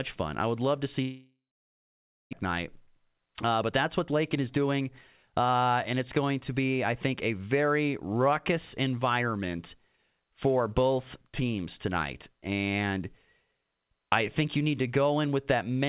much fun. I would love to see night. Uh, but that's what Lakin is doing. Uh, and it's going to be, I think, a very ruckus environment for both teams tonight. And I think you need to go in with that